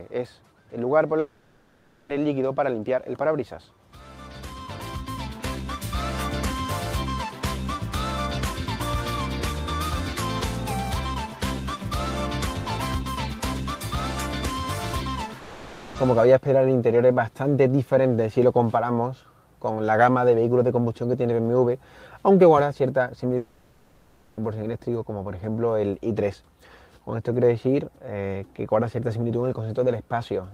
es el lugar por el líquido para limpiar el parabrisas. como cabía esperar, el interior es bastante diferente si lo comparamos con la gama de vehículos de combustión que tiene BMW, aunque guarda cierta similitud 100% eléctricos, como por ejemplo el i3. Con esto quiere decir eh, que guarda cierta similitud en el concepto del espacio,